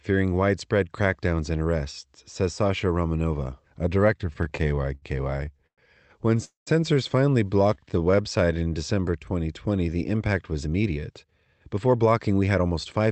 fearing widespread crackdowns and arrests, says Sasha Romanova, a director for KYKY. When censors finally blocked the website in December 2020, the impact was immediate. Before blocking, we had almost 5